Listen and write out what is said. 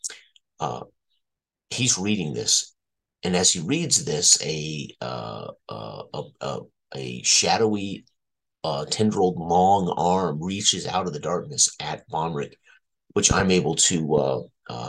Uh, he's reading this, and as he reads this, a uh, uh a, a, a, shadowy, uh, tendrilled long arm reaches out of the darkness at Bomrick, which I'm able to uh, uh,